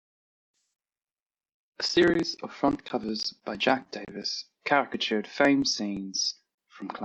A series of front covers by Jack Davis caricatured famed scenes from